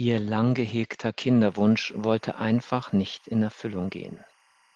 Ihr lang gehegter Kinderwunsch wollte einfach nicht in Erfüllung gehen.